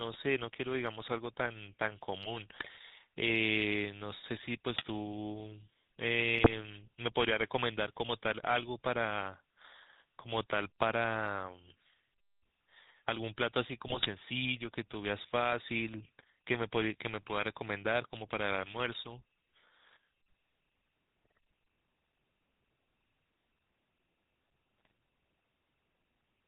no sé, no quiero, digamos, algo tan, tan común. Eh, no sé si pues tú em, me podría recomendar como tal algo para, como tal para um, algún plato así como sencillo, que tú veas fácil, que me, podri- que me pueda recomendar como para el almuerzo.